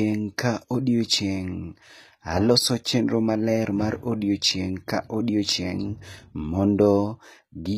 ka odiochieng'. Aloso chenro maler mar odiochieng' ka odiochieng' mondo